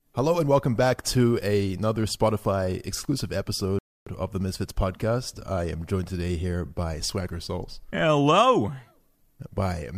Hello and welcome back to a, another Spotify exclusive episode of the Misfits podcast. I am joined today here by SwaggerSouls. Hello. By